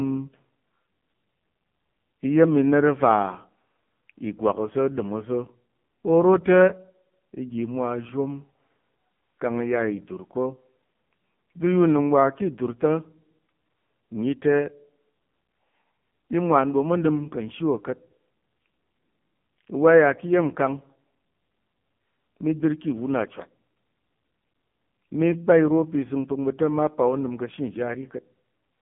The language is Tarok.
iya̱m inoro va̱ ìgwak oza̱ ɗom oza̱ oro te ige mwo azhom kang i ya idur ko. Ɓu ya unəm wa ki idur ta̱ ǹnyi te, i mwa nɗom onəm ka̱ nzhi wò ka̱t. Uwa yà ki iya̱mkang mí dər ki iwu na chwat, mí kpan iro pi izəng pa̱ mwote ma pa ônəm ka̱ nzhizhi pa̱ mwote a ri ka̱t.